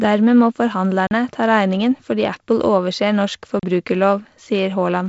Dermed må forhandlerne ta regningen fordi Apple overser norsk forbrukerlov , sier Haaland.